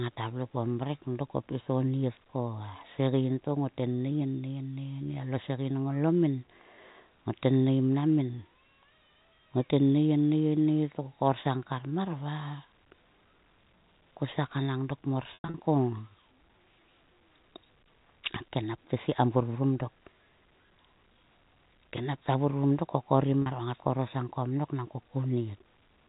ngata vle kuon mrek, dok. ko pis onnit ko a segein to ngot enne. ennei. ennei, alo segein nglomin. Ngot ennie mnam min. Ngot ennei. ennei. ko korsang karmar va ko siekhanang dok kmorsang ko. A kenap te sei kam vurvrum dek. A kenap ta vurvrum dok, ko korim mar ko ngat korosang ko mnok nang ko konnit.